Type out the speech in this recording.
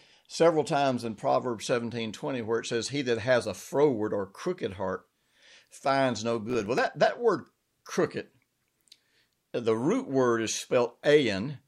several times in Proverbs 17 20, where it says, He that has a froward or crooked heart finds no good. Well, that, that word crooked the root word is spelled ayin,